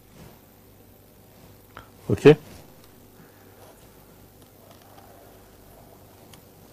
Okay.